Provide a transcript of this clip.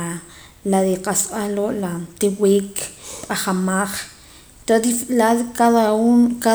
la de qa'sa b'eh loo' tiwik p'ajamaj entonce